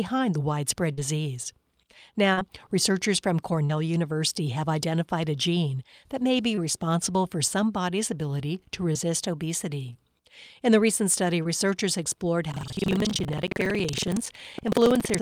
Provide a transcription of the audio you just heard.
behind the widespread disease. Now, researchers from Cornell University have identified a gene that may be responsible for some body's ability to resist obesity. In the recent study, researchers explored how human genetic variations influence their